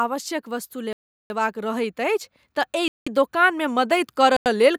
आवश्यक वस्तु लेबाक रहैत अछि तँ एहि दोकानमे मदति करयलेल कहियो